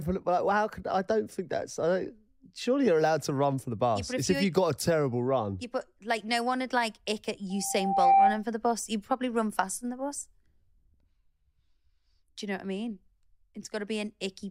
for the, well, how could I don't think that's I don't surely you're allowed to run for the bus. Yeah, if it's you, if you got a terrible run. You put like no one would like ick at Usain Bolt running for the bus. You'd probably run faster than the bus. Do you know what I mean? It's got to be an icky